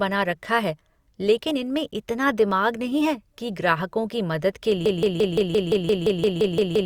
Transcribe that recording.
बना रखा है लेकिन इनमें इतना दिमाग नहीं है कि ग्राहकों की मदद के लिए करें।